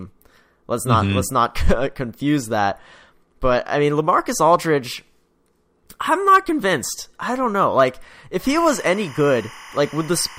Let's not mm-hmm. let's not confuse that. But I mean, LaMarcus Aldridge I'm not convinced. I don't know. Like, if he was any good, like, would the